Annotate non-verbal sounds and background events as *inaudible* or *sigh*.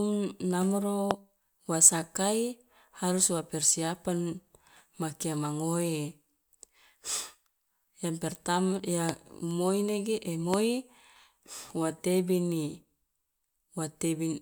namoro wa sakai harus wa persiapan ma kia ma ngoe *noise* yang pertama ya moi nege moi wa tebini, wa tebin